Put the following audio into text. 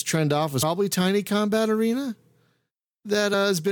trend off was probably Tiny Combat Arena that uh, has been